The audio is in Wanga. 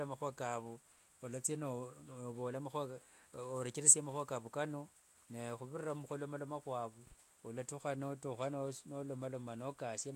makhua kavu, olathia vovola, i orechresie makhua kavu kano. Naye khuvirira mukhulomaloma khuavu, walatukha notukha nolomaloma nokasia